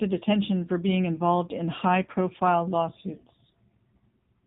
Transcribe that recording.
attention for being involved in high-profile lawsuits.